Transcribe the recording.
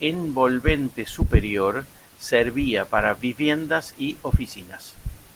envolvente superior servía para viviendas y oficinas.